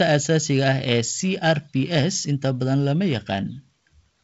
asaasiga ah ee CRPS inta badan lama yaqaan.